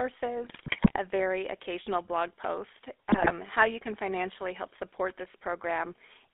resources, a very occasional blog post, um, how you can financially help support this program,